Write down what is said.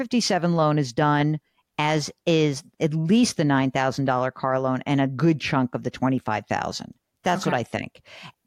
457 loan is done as is at least the $9,000 car loan and a good chunk of the 25,000. That's okay. what I think.